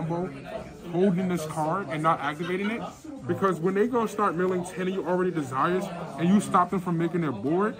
holding this card and not activating it, because when they go start milling ten, you already desires and you stop them from making their board,